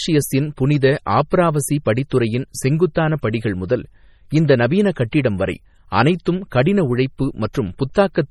மொரீஷியஸின் புனித ஆப்ராவசி படித்துறையின் செங்குத்தான படிகள் முதல், இந்த நவீன கட்டிடம் வரை, அனைத்தும் கடினஉழைப்பு மற்றும் புத்தாக்கத்தின்